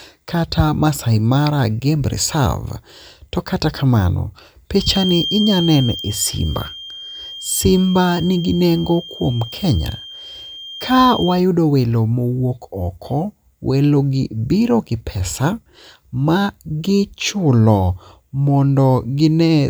kata Maasai Mara Game Reserve, to kata kamano pichani inya neno simba. Simba nigi nengo kuom Kenya ka wayudo welo mowuok oko, welogi biro gi pesa magichulo mondo gine